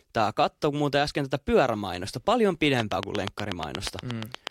tämä katsoo muuten äsken tätä pyörämainosta paljon pidempää kuin lenkkarimainosta. Mm.